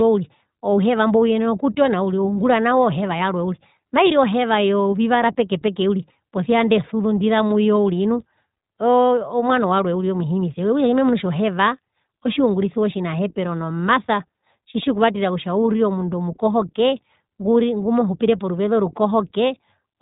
ouheva mbo uyenena okutona uriri oungura nawo oheva yarwe uriri mairire oheva yovivara peke peke uriri posia indesuzu ndiza muyo uriri nu omwano warwe omuhimise uriri okutja otjimemunu oheva otjiungrisiwa otjinahepero nomasa tjitji kuvatera kutja urire omundu omukohoke ngumohupire poruze orukohoke